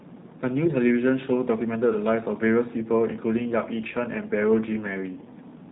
A New television Show documented The Lives of various People including Yap Ee Chian and Beurel Jean Marie